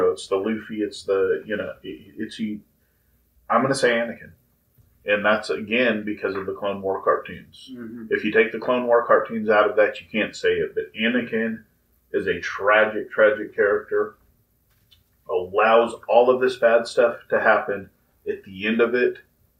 It's the Luffy. It's the you know. It's he. I'm gonna say Anakin, and that's again because of the Clone War cartoons. Mm-hmm. If you take the Clone War cartoons out of that, you can't say it. But Anakin is a tragic, tragic character. Allows all of this bad stuff to happen. At the end of it,